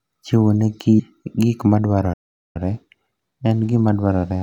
Chiwo ne kich gik madwarore en gima dwarore